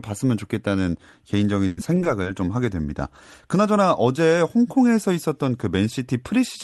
봤으면 좋겠다는 개인적인 생각을 좀 하게 됩니다. 그나저나 어제 홍콩에서 있었던 그 맨시티 프리시즌